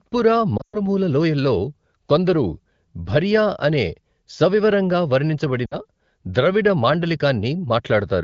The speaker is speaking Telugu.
సత్పురా మారుమూల లోయల్లో కొందరు భరియా అనే సవివరంగా వర్ణించబడని ద్రవిడ మాండలికాన్ని మాట్లాడతారు.